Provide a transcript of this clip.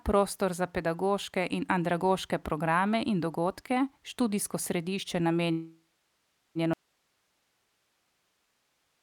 prostor za pedagoške in andragoške programe in dogodke, študijsko središče namenjeno